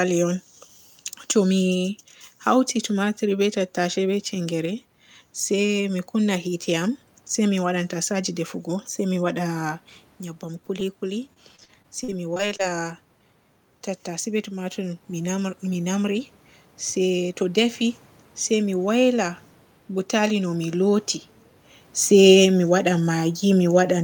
on. To mi hauti tumatir be tattase be tingere se mi kunna yiite am se mi waadanta tasaji defugu se mi waada yebbam koli koli se mi wayla tattase be tumatur mi nam-mi namri se to defi se mi wayla butali no mi looti se mi waada maggi mi waada